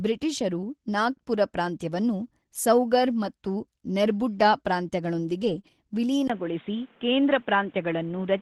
ಬ್ರಿಟಿಷರು ನಾಗ್ಪುರ ಪ್ರಾಂತ್ಯವನ್ನು ಸೌಗರ್ ಮತ್ತು ನೆರ್ಬುಡ್ಡಾ ಪ್ರಾಂತ್ಯಗಳೊಂದಿಗೆ ವಿಲೀನಗೊಳಿಸಿ ಕೇಂದ್ರ ಪ್ರಾಂತ್ಯಗಳನ್ನು ರಚಿಸಿದರು.